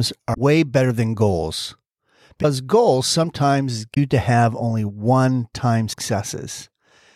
are way better than goals. Because goals sometimes you to have only one time successes.